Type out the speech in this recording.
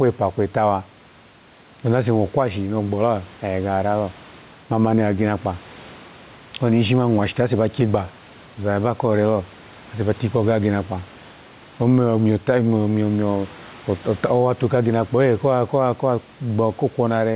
epa kwe eta wa owase kwashi oya gegle gbo ya ralo, mamani akinakpa oni ishi mani mwashika ase ba gye gba agboza korore lo ase ba tikpo ka kinakpa, ome omiyo owatu ka agimakpa oye ko wa gba ko kwona re